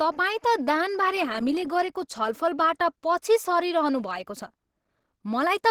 तपाईँ त दानबारे हामीले गरेको छलफलबाट पछि सरिरहनुभएको छ। मलाई त